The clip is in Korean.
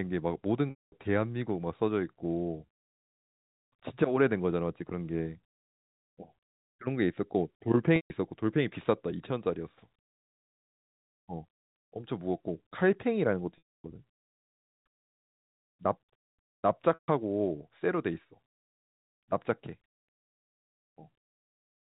게 막 모든 막 대한민국 막 써져 있고 진짜 오래된 거잖아 맞지 그런 게. 어. 그런 게 있었고 돌팽이 있었고 돌팽이 비쌌다 2천원짜리였어 어, 엄청 무겁고 칼팽이라는 것도 있었거든. 납 납작하고 쇠로 돼 있어. 납작해. 어,